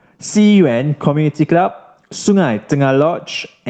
Ci Yuan Community Club Sungei Tengah Lodge